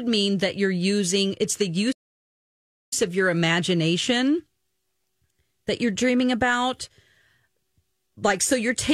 mean that you're using it's the use of your imagination that you're dreaming about like so you're